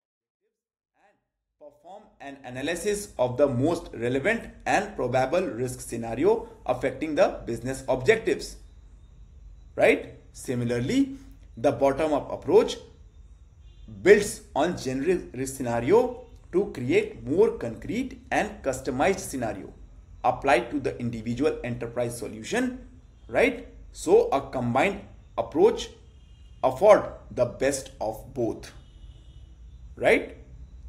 objectives and perform an analysis of the most relevant and probable risk scenario affecting the business objectives, right? Similarly, the bottom-up approach builds on general risk scenario to create more concrete and customized scenario applied to the individual enterprise solution, right? So a combined approach afford the best of both, right?